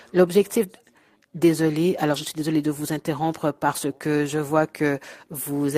L'objectif désolé, alors je suis désolée de vous interrompre parce que je vois que vous